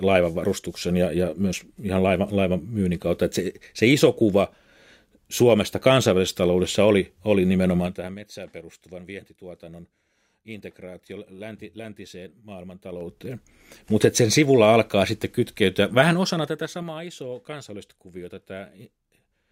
laivavarustuksen ja, ja myös ihan laiva, laivan myynnin kautta. Että se, se iso kuva Suomesta kansainvälisessä taloudessa oli, oli nimenomaan tähän metsään perustuvan vientituotannon integraatio länti, läntiseen maailmantalouteen. Mutta sen sivulla alkaa sitten kytkeytyä vähän osana tätä samaa isoa kansallista kuviota, tämä